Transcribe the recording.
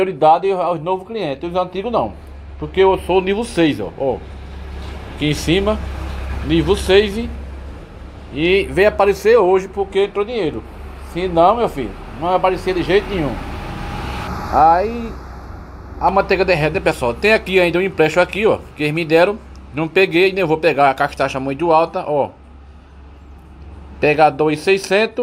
prioridade aos novos clientes. Os antigos não. Porque eu sou nível 6, ó. ó. Aqui em cima. Nível 6. E, e vem aparecer hoje porque entrou dinheiro. Se não, meu filho, não vai aparecer de jeito nenhum. Aí a manteiga derrete, né, pessoal. Tem aqui ainda um empréstimo aqui, ó. Que eles me deram. Não peguei, né? Vou pegar a taxa tá muito alta, ó. Pegar 2,600.